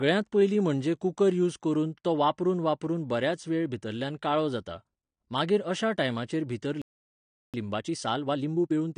सगळ्यांत पयलीं म्हणजे कुकर युझ करून, तो वापरून वापरून बऱ्याच वेळ भितरल्यान काळो जाता. मागीर अश्या टायमाचेर भितर लिंबाची साल वा लिंबू पिळून